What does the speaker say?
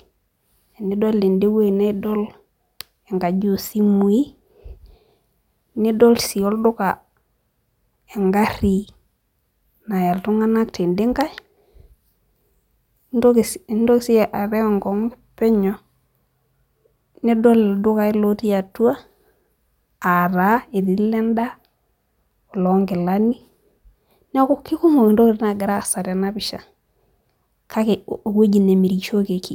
tenidol ede wueji naa idol enkaji oosimui. nidol sii olduka. egari Naya iltunganak tede nkae, intokitin sii apik enkong'u penyo. nidol ildukai lotio atua, aa taa etii Ile daa oloonkilani. neeku kikumok ntokitin nagira aasa tena pisha. kake ewueji nemirishoreki ake